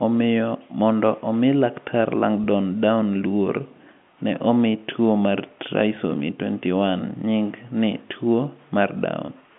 Omiyo mondo omi Laktar Langdon Down luor, ne omi tuwo mar Trisomy 21 nying ni tuwo mar Down.